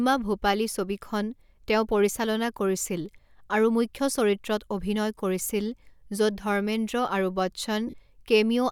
ভোপালী ছবিখন তেওঁ পৰিচালনা কৰিছিল আৰু মুখ্য চৰিত্ৰত অভিনয় কৰিছিল, য'ত ধৰ্মেন্দ্ৰ আৰু বচ্চন কেমিঅ'